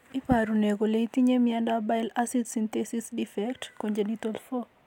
Iporu ne kole itinye miondap Bile acid synthesis defect, congenital, 4?